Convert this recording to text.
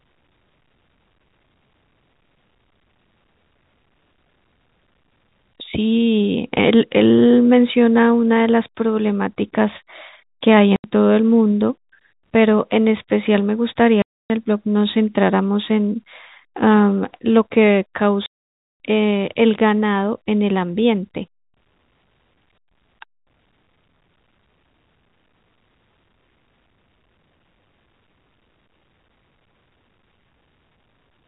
Sí, él, él menciona una de las problemáticas que hay en todo el mundo, pero en especial me gustaría el blog nos centráramos en am, lo que causa eh, el ganado en el ambiente.